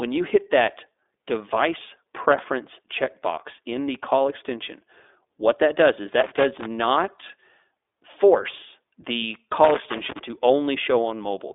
when you hit that device preference checkbox in the call extension. What that does is that does not force the call extension to only show on mobile.